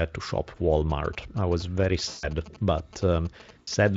had to shop Walmart. I was very sad, but um, sadly